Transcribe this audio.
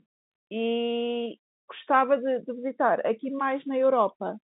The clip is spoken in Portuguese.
e gostava de, de visitar aqui mais na Europa,